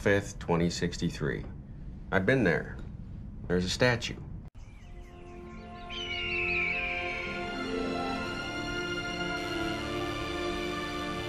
5th, 2063. I've been there. There's a statue.